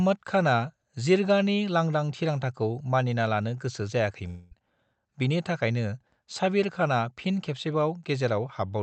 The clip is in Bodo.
अहमद खाना जिरगानि लांदां थिरांथाखौ मानिना लानो गोसो जायाखैमोन, बिनि थाखायनो साबिर खाना फिन खेबसेबाव गेजेराव